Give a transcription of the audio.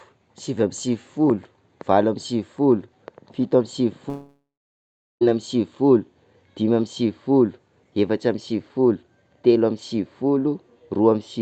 sivy amby sivifolo, valo amby sivifolo, fito amby sivifolo, enina amby sivifolo, dimy amby sivifolo, efatra amby sivifolo, telo amby sivifolo, roa amby